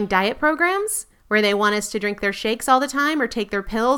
diet programs where they want us to drink their shakes all the time or take their pills